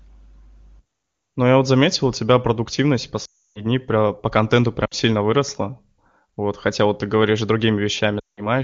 Ну, я вот заметил, у тебя продуктивность в последние дни про, по контенту прям сильно выросла. Вот, хотя вот ты говоришь, другими вещами занимаешься.